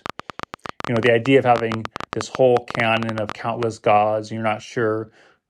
you know the idea of having this whole canon of countless gods you're not sure